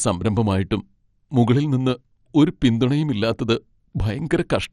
സംരംഭമായിട്ടും മുകളിൽ നിന്ന് ഒരു പിന്തുണയും ഇല്ലാത്തത് ഭയങ്കര കഷ്ടമാണ്.